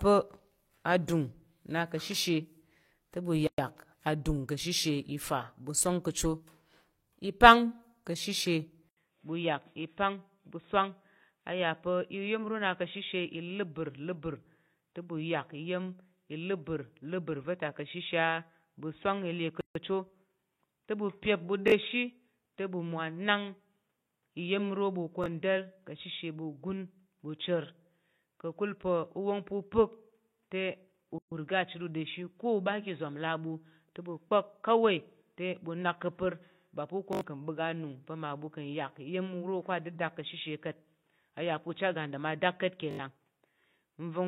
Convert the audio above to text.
pa a dung na kà shihshe te ɓu yak a dung ka̱ shishe ita bu swan ka cho i pang ka shishe bu yak i pang ɓu swan aya pa iya̱m ro na kashishe i leber leber te bu yak iyim ileber leber veta kashisha bu swan ile kecho te bu pyem ɓu ɗa̱shi te ɓu mo anang iya̱m ro bu kamdel ka shishe ɓu gun bu cər ƙakul pa uwong pu pak te urega cit a deshi ƙa uba ki izum labute bu pak kawete bu nak ka per babu kong ka bək a nong pa ma buk a nyak iya̱m roko aɗədək ka̱ shishe ka̱t aya pa uche ga dem a dak kat ka̱ nang